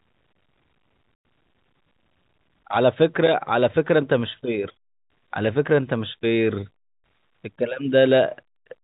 على فكره على فكره انت مش فير على فكره انت مش فير الكلام ده لا